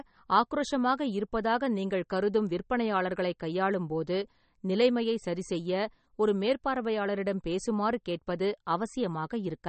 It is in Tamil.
ஆக்ரோஷமாக இருப்பதாக நீங்கள் கருதும் விற்பனையாளர்களைக் கையாளும் போது, நிலைமையை சரிசெய்ய ஒரு மேற்பார்வையாளரிடம் பேசுமாறு கேட்பது அவசியமாக